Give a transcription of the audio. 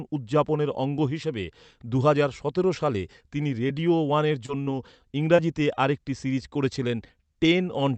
উদযাপনের অঙ্গ হিসাবে, দুহাজার সতেরো সালে তিনি রেডিও ওয়ানের জন্য ইংরেজিতে আরেকটি সিরিজ করেছিলেন, টেন অন